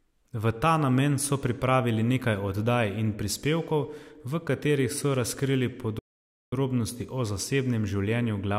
V ta namen so pripravili nekaj oddaj in prispevkov, v katerih so razkrili podrobnosti o zasebnem življenju